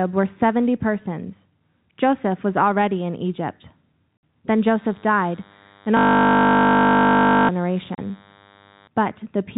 were 70 persons. Joseph was already in Egypt. Then Joseph died, and generation. But the